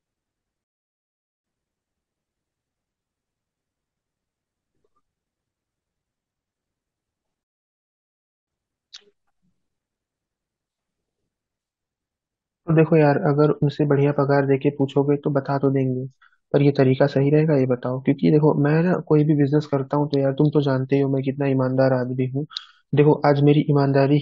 तो देखो यार अगर उनसे बढ़िया पगार देके पूछोगे तो बता तो देंगे पर ये तरीका सही रहेगा ये बताओ क्योंकि देखो मैं ना कोई भी बिजनेस करता हूँ तो यार तुम तो जानते ही हो मैं कितना ईमानदार आदमी हूँ देखो आज मेरी ईमानदारी